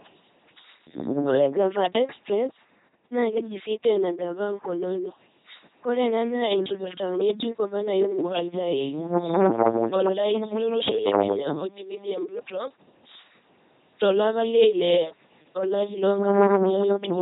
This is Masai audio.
Ore gava express naa keji sii tena gava mkononi kore ena naa enkipirrta ng'ejuk apa nayewuo aitai orais lolosho le kenya oji William Ruto tolapa leile olari lonkalisuni are otikitam